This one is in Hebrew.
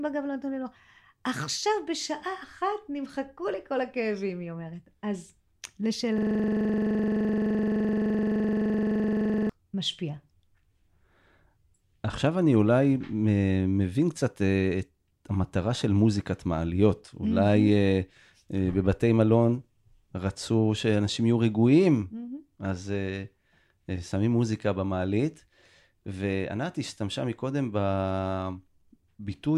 בגב לא נתנו לי מנוח. עכשיו בשעה אחת נמחקו לי כל הכאבים, היא אומרת. אז לשאלתנו משפיע. עכשיו אני אולי מבין קצת אה, את המטרה של מוזיקת מעליות. Mm-hmm. אולי אה, אה, בבתי מלון רצו שאנשים יהיו רגועים, mm-hmm. אז... אה, שמים מוזיקה במעלית, וענת השתמשה מקודם בביטוי